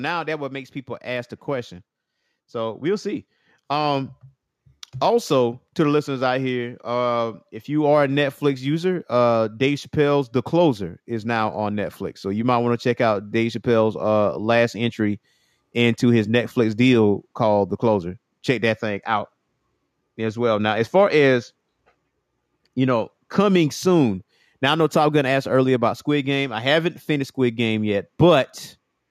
now that what makes people ask the question. So we'll see. Um, also to the listeners out here, uh, if you are a Netflix user, uh, Dave Chappelle's The Closer is now on Netflix, so you might want to check out Dave Chappelle's uh, last entry into his Netflix deal called The Closer. Check that thing out as well. Now, as far as you know, coming soon. Now I know going to ask earlier about Squid Game. I haven't finished Squid Game yet, but